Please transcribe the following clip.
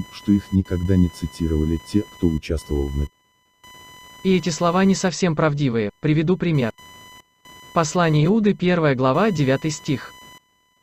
что их никогда не цитировали те, кто участвовал в написании. И эти слова не совсем правдивые, приведу пример. Послание Иуды, 1 глава, 9 стих.